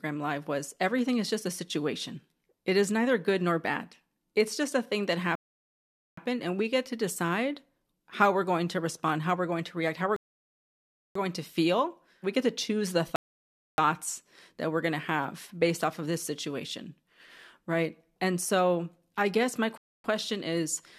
live was everything is just a situation it is neither good nor bad it's just a thing that happened and we get to decide how we're going to respond how we're going to react how we're going to feel we get to choose the thoughts that we're going to have based off of this situation right and so I guess my question is